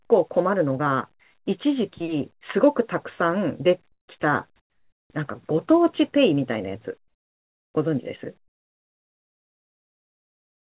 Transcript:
構困るのが、一時期、すごくたくさんできた、なんかご当地ペイみたいなやつ、ご存知です